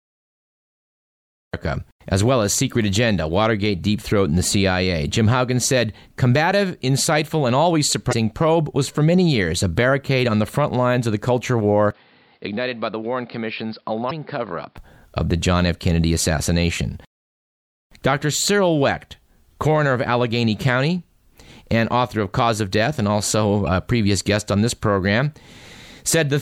America, as well as Secret Agenda, Watergate, Deep Throat, and the CIA, Jim Hougan said, Combative, insightful, and always surprising, Probe was for many years a barricade on the front lines of the culture war ignited by the Warren Commission's alarming cover up of the John F. Kennedy assassination. Dr. Cyril Wecht, coroner of Allegheny County and author of Cause of Death, and also a previous guest on this program, said the